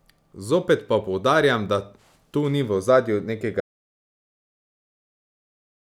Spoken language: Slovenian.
Zopet pa poudarjam, da tu ni v ozadju nekega